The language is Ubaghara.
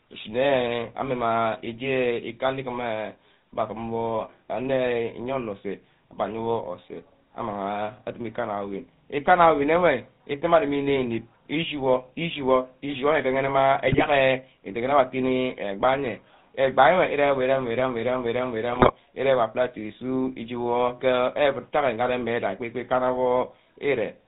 ishineh ke ame-ma ije ke ikana gimeh abeh agim wor anor ye inor oseh abva aye wor oseh amang adumi ikana weh, ikana wey enwe itemeh aremi inep- inep ishi wor, eshi wor iuene mma eyewar egba eyeah, egba enwe iremon, irom iren, irom, irem, irem apply du- du isu wor ke euid, ntack ngee areme mi dangi ikana wor ire.